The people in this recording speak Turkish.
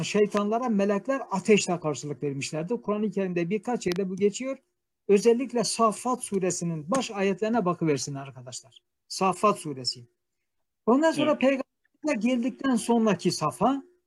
şeytanlara melekler ateşle karşılık vermişlerdi. Kur'an-ı Kerim'de birkaç yerde bu geçiyor özellikle Saffat suresinin baş ayetlerine bakıversin arkadaşlar. Saffat suresi. Ondan sonra evet. peygamberle geldikten sonraki safa